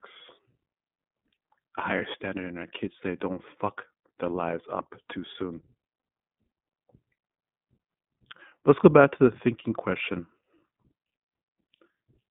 ethics, a higher standard in our kids so they don't fuck their lives up too soon. Let's go back to the thinking question